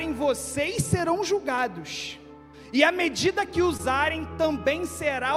vocês serão julgados, e a medida que usarem também será